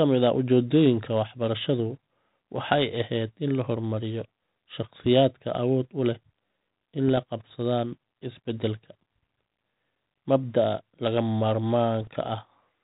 mid ah ujeedooyinka waxbarashadu waxay ahayd in la horumariyo shakhsiyaadka awood u leh inay la qabsadaan isbeddelka (mabda'a lagama maarmaanka ah).